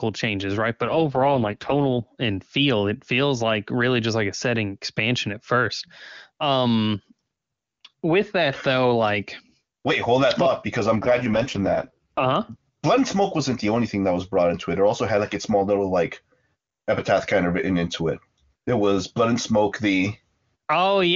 changes, right? But overall, in like tonal and feel, it feels like really just like a setting expansion at first. Um, with that though, like wait, hold that thought because I'm glad you mentioned that. Uh huh. Blood and Smoke wasn't the only thing that was brought into it. It also had like a small little like epitaph kind of written into it. There was Blood and Smoke, the Oh